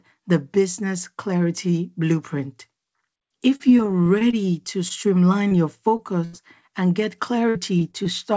the Business Clarity Blueprint. If you're ready to streamline your focus and get clarity to start